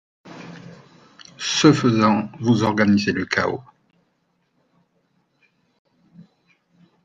Ce faisant, vous organisez le chaos